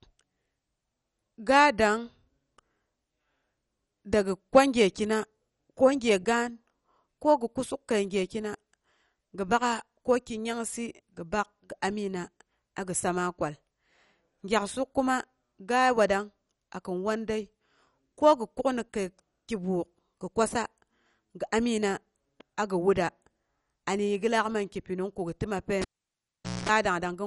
ga dangng, dagi kwa gyekina ko gye gaan ko gi kusuk kəi gyekwa gi bak'a ko ki nyangsɨ gi bak gi amiina a gi sama kwal, gyak suk kuma ga watrang a kin wandəi ko gi kukni kəi ki buk gi kwasa gi amiina agi wutda. Amihi gi laak man ki təmong kogi təma painu ga dang dangngin